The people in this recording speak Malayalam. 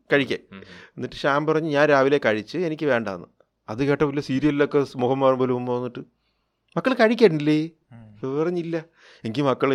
കഴിക്കാൻ എന്നിട്ട് ഷാൻ പറഞ്ഞ് ഞാൻ രാവിലെ കഴിച്ച് എനിക്ക് വേണ്ടാന്ന് അത് കേട്ട വല്ല സീരിയലിലൊക്കെ മുഖം മാറുമ്പോൾ ഉമ്മ വന്നിട്ട് മക്കൾ കഴിക്കണ്ടല്ലേ പറഞ്ഞില്ല എനിക്ക് മക്കൾ